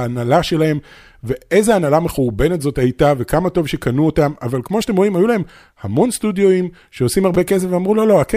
ההנהלה שלהם, ואיזה הנהלה מחורבנת זאת הייתה, וכמה טוב שקנו אותם, אבל כמו שאתם רואים, היו להם המון סטודיואים שעושים הרבה כסף, ואמרו, לא, לא,